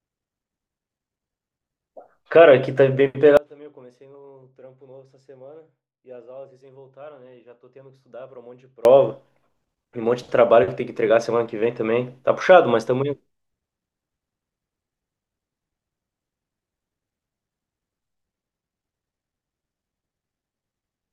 Cara, aqui tá bem pegado prova e um monte de trabalho que tem que entregar semana que vem também. Tá puxado, mas tamo indo.